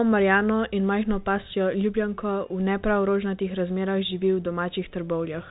Marjano in majhno pasjo ljubljenko v ne prav rožnatih razmerah živi v domačih Trbovljah.